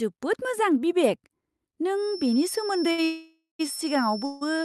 जोबोद मोजां बिबेक! नों बेनि सोमोन्दै सिगाङावबो सोलोंदोंमोन नामा!